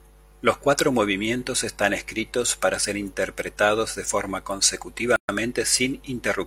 Los cuatro movimientos están escritos para ser interpretados de forma consecutivamente sin